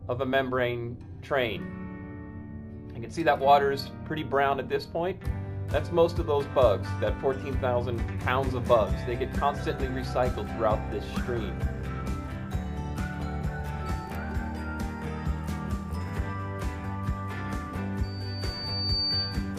of a membrane train. You can see that water's pretty brown at this point. That's most of those bugs, that 14,000 pounds of bugs. They get constantly recycled throughout this stream.